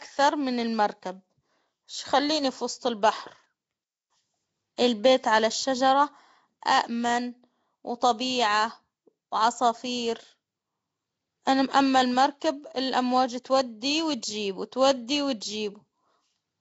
أكثر من المركب، خليني في وسط البحر، البيت على الشجرة أأمن، وطبيعة وعصافير، أنا مأمل مركب، الأمواج تودي وتجيب وتودي وتجيب